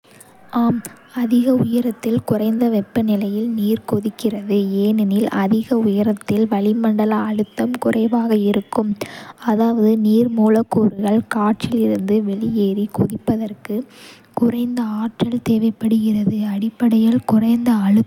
ஆம், அதிக உயரத்தில் குறைந்த வெப்பநிலையில் நீர் கொதிக்கிறது, ஏனெனில் அதிக உயரத்தில் வளிமண்டல அழுத்தம் குறைவாக இருக்கும். அதாவது நீர் மூலக்கூறுகள் காற்றில் இருந்து வெளியேறி கொதிப்பதற்கு குறைந்த ஆற்றல் தேவைப்படுகிறது; அடிப்படையில், குறைந்த